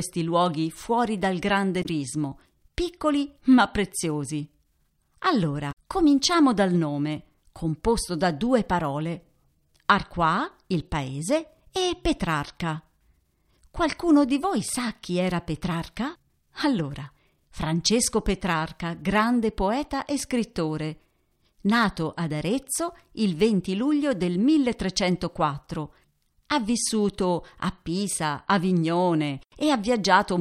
questi luoghi fuori dal grande turismo, piccoli ma preziosi. Allora, cominciamo dal nome, composto da due parole. Arqua, il paese, e Petrarca. Qualcuno di voi sa chi era Petrarca? Allora, Francesco Petrarca, grande poeta e scrittore, nato ad Arezzo il 20 luglio del 1304 ha vissuto a Pisa, Avignone e ha viaggiato